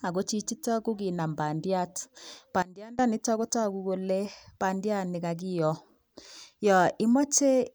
ako chichoto kokinam bandiat, bandiandanito kotoku kole bandiat nekakiyoo yo imoche